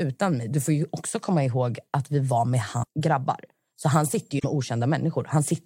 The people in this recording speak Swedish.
utan mig, du får ju också komma ihåg att vi var med hans grabbar. Så han sitter med okända människor, han sitter